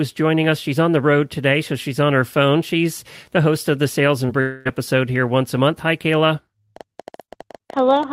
is joining us. She's on the road today, so she's on her phone. She's the host of the Sales and Breeding episode here once a month. Hi, Kayla. Hello, hello,